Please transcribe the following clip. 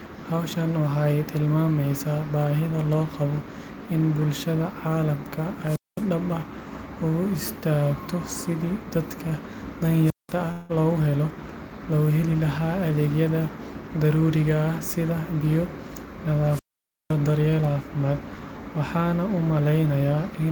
Hawshan waxay tilmaamaysaa baahida loo qabo in bulshada caalamka dhab ah ugu istaagto sidii dadka danyarta loogu heli lahaa adeegyada daruuriga ah sida biyo, nadaafad, daryeel caafimaad. Waxaan u malaynayaa in